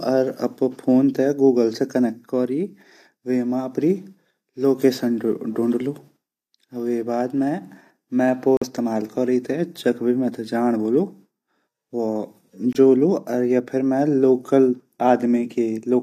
अर अपा फ़ोन ते गूगल से कनेक्ट करलु अर वेमा अपरी लोकेशन धुन्ड़लु अर वेगा बाद मैं मपो इस्तेमाल कोरी ते जख भी मैते जांड वोलु व जोलु अर या फिर मैं लोकल आदमी